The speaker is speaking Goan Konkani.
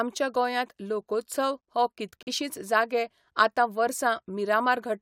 आमच्या गोंयांत लोकोत्सव हो कितकीशींच जागे आतां वर्सां मिरामार घडटा.